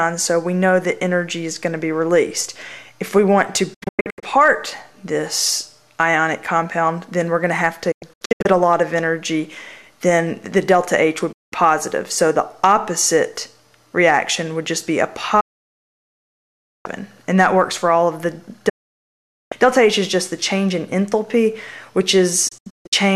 so we know that energy is going to be released. If we want to break apart this ionic compound, then we're going to have to give it a lot of energy, then the delta H would positive. So the opposite reaction would just be a positive And that works for all of the Delta H is just the change in enthalpy, which is the change